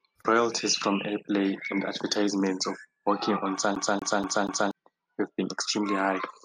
Royalties from airplay and advertisements of "Walking on Sunshine" have been extremely high.